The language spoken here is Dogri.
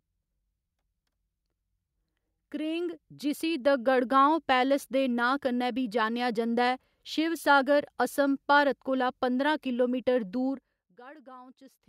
करेंग जिसी द गढ़गांव पैलेस दे नांऽ कन्नै बी जानेआ जंदा ऐ, शिवसागर, असम, भारत कोला पंदरां किलोमीटर दूर गढ़गांव च